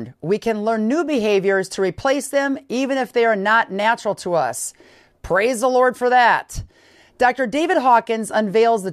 We can learn new behaviors to replace them, even if they are not natural to us. Praise the Lord for that. Dr. David Hawkins unveils the